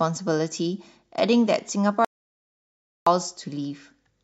responsibility adding that Singaporeans calls to leave